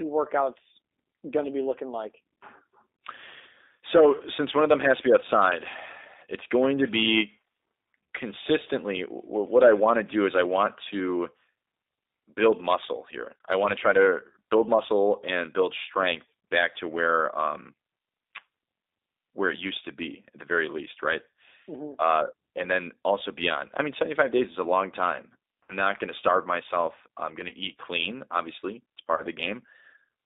workouts going to be looking like? So, since one of them has to be outside, it's going to be consistently. What I want to do is I want to build muscle here. I want to try to build muscle and build strength back to where um, where it used to be at the very least, right? Mm-hmm. Uh, and then also beyond. I mean, 75 days is a long time. I'm not going to starve myself. I'm going to eat clean. Obviously, it's part of the game,